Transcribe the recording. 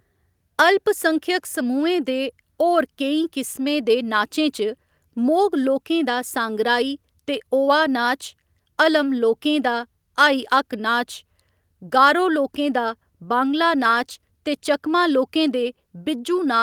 अल्पसंख्यक समूहें दे होर केई किसमें दे नाचें च, मोग लोकें दा सांगराई ते ओवा नाच, हलम लोकें दा हाई हक्क नाच, गारो लोकें दा वांगला नाच ते चकमा लोकें दे बिझु